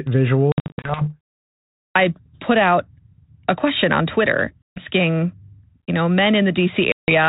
visual, you know? I put out a question on Twitter asking you know, men in the DC area